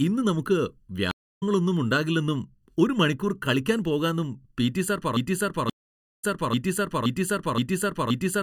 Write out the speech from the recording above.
ഇന്ന് നമുക്ക് വ്യായാമങ്ങളൊന്നും ഉണ്ടാകില്ലെന്നും ഒരു മണിക്കൂർ കളിക്കാൻ പോകാന്നും പീ.റ്റി. സർ പറഞ്ഞു!